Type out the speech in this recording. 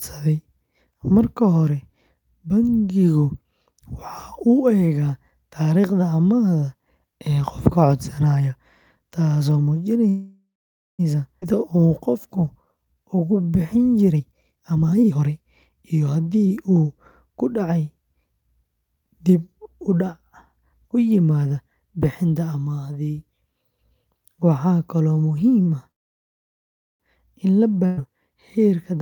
codsaday. Marka hore, bangigu waxa uu eegaa taariikhda amaahda ee qofka codsanaya, taasoo muujinaysa sida uu qofku uga bixi jiray amaahihii hore iyo haddii uu ku dhacay dib-u-dhac ku yimaada bixinta amaahdii hore. Waxaa kaloo muhiim ah in la baaro heerka